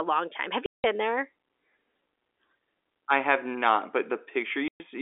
long time. Have been there? I have not, but the pictures